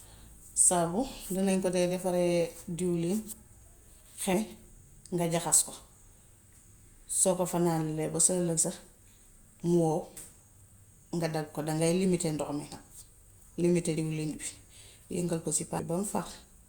Saabu dinañ ko dee defaree diwlin, xeme nga jaxas ko. Soo ko fanaanlee ba sa ëllëg sa, mu wow, nga dag ko. Dangay limiter ndox mi. Limiter diwlin bi, yëngël ko si paan bam far,